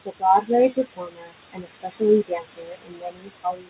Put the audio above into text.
a Broadway performer and a specialty dancer in many Hollywood